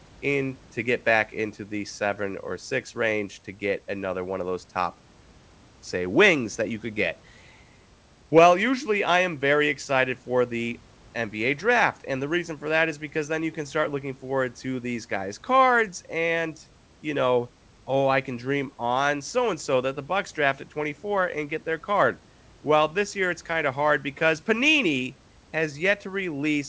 in to get back into the seven or six range to get another one of those top, say, wings that you could get. Well, usually I am very excited for the NBA draft. And the reason for that is because then you can start looking forward to these guys' cards and, you know, oh, I can dream on so and so that the Bucks draft at 24 and get their card. Well, this year it's kind of hard because Panini has yet to release